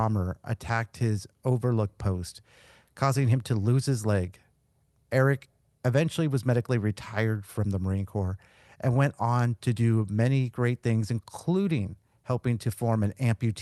bomber attacked his overlook post, causing him to lose his leg. Eric eventually was medically retired from the Marine Corps and went on to do many great things, including helping to form an amputee